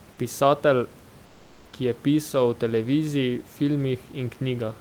Pisatelj, ki je pisal o televiziji, filmih in knjigah.